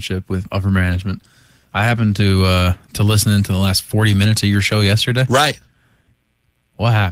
with upper management, I happened to uh, to listen into the last forty minutes of your show yesterday. Right. What happened?